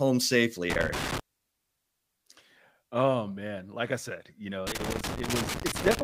home safely, Eric. Oh man, like I said, you know, it was it was it's definitely